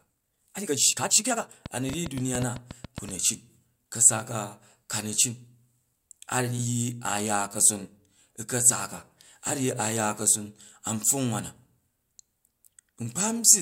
a ryyi ku aji kaji ku̱yak, a, a nu ryyi duniya na ku na cin ka̱sa ka ka na̱ cin a ryyi aya ka̱son u ka̱sa ka, a ryyi aya ka̱son an pfwong wan na nkpa n byyi